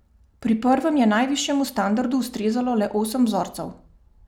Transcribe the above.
Pri prvem je najvišjemu standardu ustrezalo le osem vzorcev.